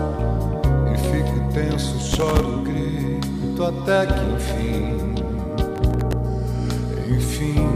e fico tenso, choro, grito até que enfim, enfim,